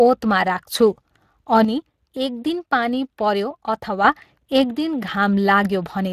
ओतमा राख्छु। अनि एक दिन पानी पऱ्यो अथवा एक दिन घाम लाग्यो भने